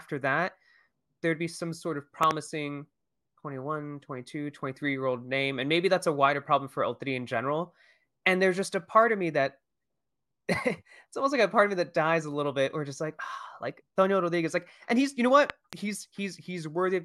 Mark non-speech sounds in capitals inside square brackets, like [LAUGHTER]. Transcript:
after that, there'd be some sort of promising 21, 22, 23 year old name. And maybe that's a wider problem for El Tri in general. And there's just a part of me that [LAUGHS] it's almost like a part of me that dies a little bit, or just like, ah, [SIGHS] like Toño Rodriguez, like, and he's, you know what, he's he's he's worthy of